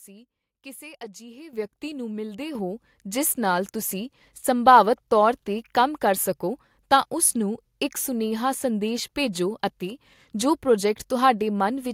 ਤੁਸੀਂ ਕਿਸੇ ਅਜਿਹੇ ਵਿਅਕਤੀ ਨੂੰ ਮਿਲਦੇ ਹੋ ਜਿਸ ਨਾਲ ਤੁਸੀਂ ਸੰਭਾਵਤ ਤੌਰ ਤੇ ਕੰਮ ਕਰ ਸਕੋ, ਤਾਂ ਉਸ ਨੂੰ ਇੱਕ ਸੁਨੇਹਾ ਸੰਦੇਸ਼ ਭੇਜੋ ਅਤੇ ਜੋ ਪ੍ਰੋਜੈਕਟ ਤੁਹਾਡੇ ਮਨ ਵਿੱਚ